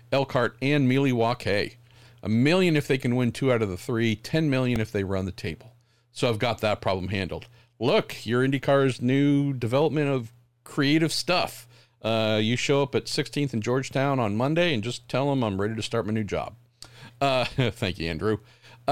Elkhart and Milwaukee. A million if they can win two out of the three, 10 million if they run the table. So I've got that problem handled look, your IndyCar's new development of creative stuff. Uh, you show up at 16th and Georgetown on Monday and just tell them I'm ready to start my new job. Uh, thank you, Andrew.